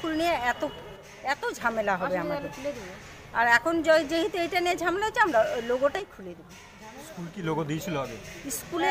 ফুল নিয়ে এত এত ঝামেলা হবে আমাদের আর এখন যেহেতু এটা নিয়ে ঝামেলা হচ্ছে আমরা লোগোটাই খুলে দেবো স্কুল কি লোগো দিয়েছিল আগে স্কুলের